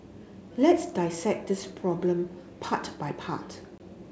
let's dissect this problem part by part